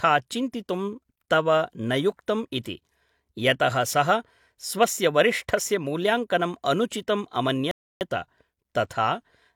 तथा चिन्तितुं तव न युक्तम् इति, यतः सः स्वस्य वरिष्ठस्य मूल्याङ्कनम् अनुचितम् अमन्यत, तथा